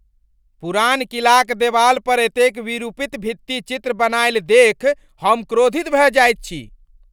पुरान किलाक देबालपर एतेक विरूपित भित्तिचित्र बनाएल देख हम क्रोधित भय जाइत छी ।